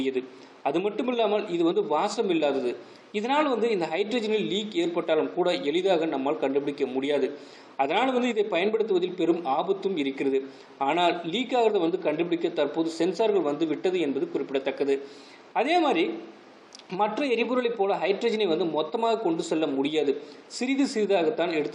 அது மட்டும் இல்லாமல் இது வந்து வாசம் இல்லாதது இதனால் வந்து இந்த ஹைட்ரஜனில் லீக் ஏற்பட்டாலும் கூட எளிதாக நம்மால் கண்டுபிடிக்க முடியாது அதனால் வந்து இதை பயன்படுத்துவதில் பெரும் ஆபத்தும் இருக்கிறது ஆனால் லீக் ஆகிறத வந்து கண்டுபிடிக்க தற்போது சென்சார்கள் வந்து விட்டது என்பது குறிப்பிடத்தக்கது அதே மாதிரி மற்ற எரிபொருளைப் போல ஹைட்ரஜனை வந்து மொத்தமாக கொண்டு செல்ல முடியாது சிறிது சிறிதாகத்தான் எடுத்து